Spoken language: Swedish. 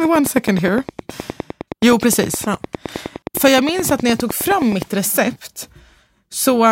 me one second here. Jo, precis. Ja. För jag minns att när jag tog fram mitt recept så